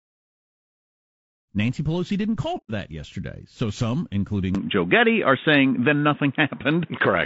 and with Bill Clinton. Nancy Pelosi didn't call that yesterday. So some, including Joe Getty, are saying then nothing happened. Correct.